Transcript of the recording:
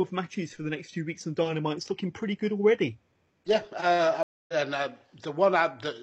of matches for the next few weeks on Dynamite is looking pretty good already. Yeah, uh, absolutely. And uh, the one uh,